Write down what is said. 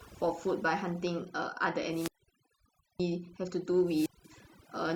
for food by hunting err other mainly have to do err